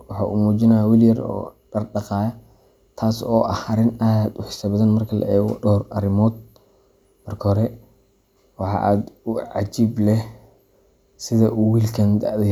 waxa uu muujinayaa wiil yar oo dhar dhaqaya, taasoo ah arrin aad u xiiso badan marka la eego dhowr arrimood. Marka hore, waxaa aad u cajaa’ib leh sida uu wiilkan da'da